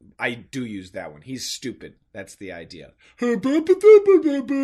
I do use that one. He's stupid. That's the idea. This